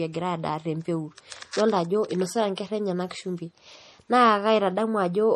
egira adaa tempeut idolta ajo inosita inkerra enyenak shumbi naa kaitadamu ajo